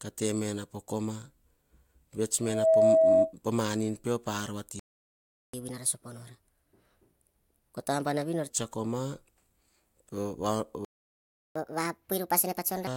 vets mena omanin pah ar vui nara soponora. Taba buanavi nor tsiako ma pah va puipi upas sene pah tsiorah.